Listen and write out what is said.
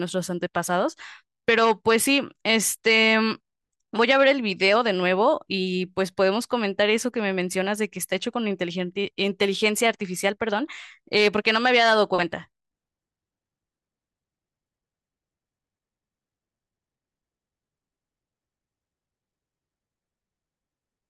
nuestros antepasados, pero pues sí, este, voy a ver el video de nuevo y pues podemos comentar eso que me mencionas de que está hecho con inteligente- inteligencia artificial, perdón, eh, porque no me había dado cuenta.